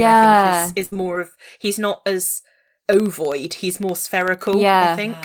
Yeah. I think is, is more of he's not as ovoid. He's more spherical. Yeah. I think.